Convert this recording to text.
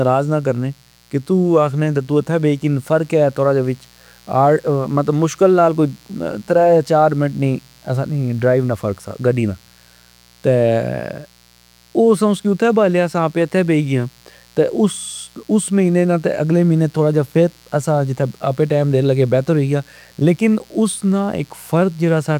ناراض نا کرنے ۔فرق اے آ کہ مشکل نال اسا نی ترہ یا چار منت نی ڈرائیو نا فرق سا گڈی نا ،تہ او اسا اسی اتھہ بالیا اسا آپی اتھہ بئی گئے آ ٍتہ اس مہینا نا اگلے مہینے فر اسا جتھہ آپے ٹئم دین لگے بیتر ہوئی گیا ۔لیکن اسنا اج فرد جیڑا سا